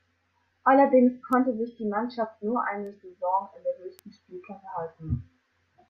Allerdings konnte sich die Mannschaft nur eine Saison in der höchsten Spielklasse halten.